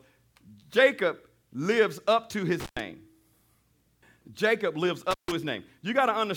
Jacob lives up to his name. Jacob lives up his name. You got to